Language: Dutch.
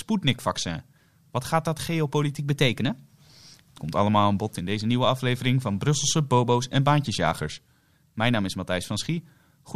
Sputnik-vaccin. Wat gaat dat geopolitiek betekenen? Het komt allemaal aan bod in deze nieuwe aflevering van Brusselse Bobo's en Baantjesjagers. Mijn naam is Matthijs van Schie. Goed